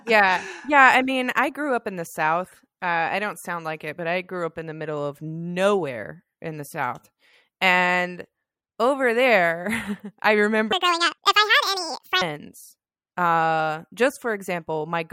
yeah yeah i mean i grew up in the south uh, i don't sound like it but i grew up in the middle of nowhere in the south and over there i remember growing up if i had any friends uh, just for example my